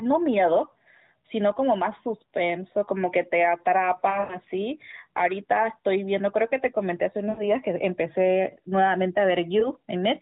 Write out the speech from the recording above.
no miedo, sino como más suspenso, como que te atrapan así. Ahorita estoy viendo, creo que te comenté hace unos días que empecé nuevamente a ver You en